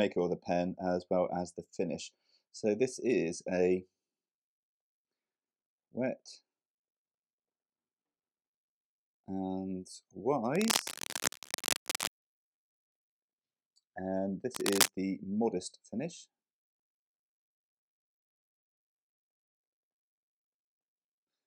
maker of the pen as well as the finish. So this is a wet and wise and this is the modest finish.